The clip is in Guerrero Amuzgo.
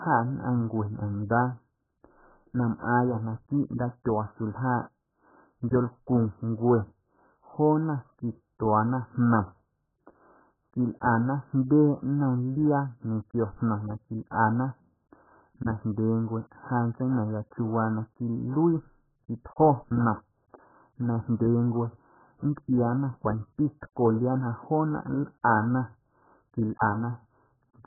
Jâ nnꞌaⁿncue ñꞌoomndaa na mꞌaaⁿyâ naquiiꞌ ndatyuaa suljaaꞌ yolcuncue joona quituaana jnom quilꞌana jndye nnom liaa ñequio jnom na quilꞌana, najndyeencwe ja nntseina̱ⁿya chiuuwaa na quiluii quitjo̱ jnom najndyeencwe nntꞌiaana cwanti tyco liaa na joona nlꞌana quilꞌana